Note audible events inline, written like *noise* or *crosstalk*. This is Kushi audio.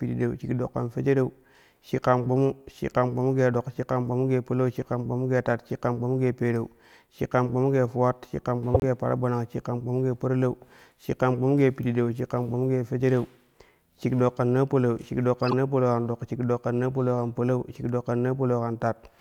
pididau, shik dok kan fejereu, shik kan kpumu. Shik kan kpumu gee dok, shik kan kpumu gee palau, shik kan kpumu gee tat, shik kan kpumu gee pereu, shik kan kpumu gee fuwat shik kan kpumu gee paragbanang, shik kan kpumu gee parilau, *noise* shik kan kpumu gee pididau, shik kan kpumu gee fejereu. Shik dok kan naa palau. Shik dok kan naa palau kan dok, shik dok kan naa palau kan palau, shik dok kan naa palau kan tat,